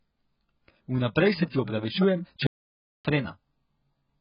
Vnaprej se ti opravičujem, če shizofrena.